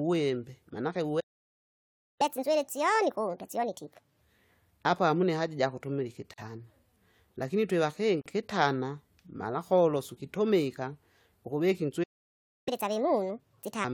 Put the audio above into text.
uheteluwembe, manake uhetsu nzwili tsyoni huntwe, tsyoni tipu, apa hamuni haja ja hutumili hitana, lakini twevahengi hitana, mala holosu kitumika, uhuviki nzwili tsave munu, tsitame